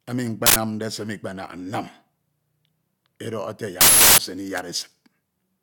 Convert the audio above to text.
enu mkpenamde se mmikpenaha nnam edọhọ ete yak nyak usen iyaresid